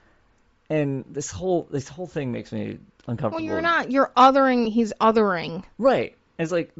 And this whole this whole thing makes me uncomfortable. Well, you're not. You're othering. He's othering. Right. It's like